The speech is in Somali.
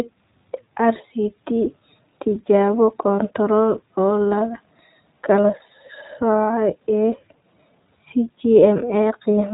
AssociatesRCT Tijaabo kontorool oo la kala soocay ee SeGMA